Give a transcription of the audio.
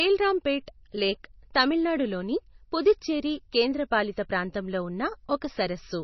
Velrampet lake Tamil Nadu లోని పుదుచ్చేరి కేంద్రపాలిత ప్రాంతంలో ఉన్న ఒక సరస్సు.